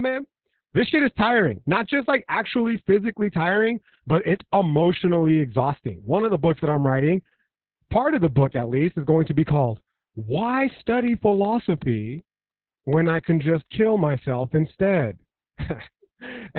man? This shit is tiring, not just like actually physically tiring, but it's emotionally exhausting. One of the books that I'm writing, part of the book at least, is going to be called Why Study Philosophy When I Can Just Kill Myself Instead?